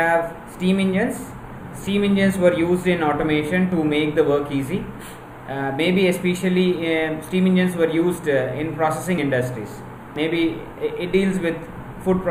have steam engines steam engines were used in automation to make the work easy uh, maybe especially uh, steam engines were used uh, in processing industries maybe it deals with food